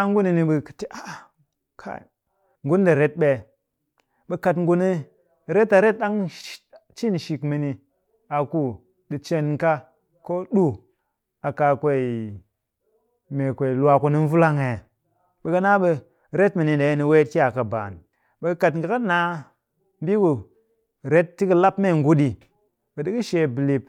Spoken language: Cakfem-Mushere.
ngu ndeeni ɓe ka te ah ah kai, ngu nde ret ɓe. ɓe kat nguni ret a ret ɗang cinshik mɨni a ku ɗi cen ka koo ɗu a kaa kwee mee kwee lwaa kuni nvulang ee? Ɓe ka naa ɓe ret mɨni ndeeni weet ki kɨ baan. ɓe kat nga kɨ naa mbii ku ret ti ka lap meengu ɗi, ɓe ɗika shee bilip